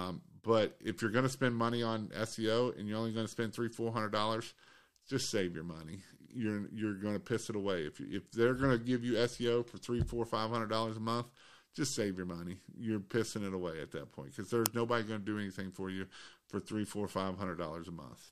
um, but if you're going to spend money on seo and you're only going to spend three four hundred dollars just save your money. You're you're going to piss it away if if they're going to give you SEO for three, four, five hundred dollars a month. Just save your money. You're pissing it away at that point because there's nobody going to do anything for you for three, four, five hundred dollars a month